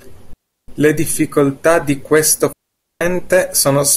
Le difficoltà di questo frangente sono